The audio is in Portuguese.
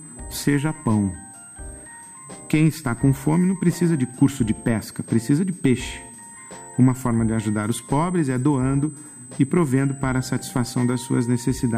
seja pão. Quem está com fome não precisa de curso de pesca, precisa de peixe. Uma forma de ajudar os pobres é doando e provendo para a satisfação das suas necessidades